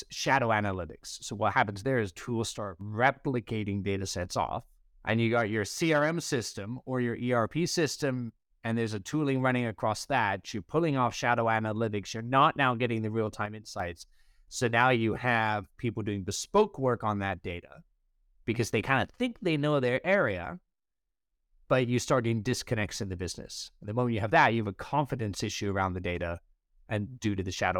shadow analytics. So what happens there is tools start replicating data sets off. And you got your CRM system or your ERP system, and there's a tooling running across that. You're pulling off shadow analytics. You're not now getting the real time insights. So now you have people doing bespoke work on that data because they kind of think they know their area, but you start getting disconnects in the business. The moment you have that, you have a confidence issue around the data and due to the shadow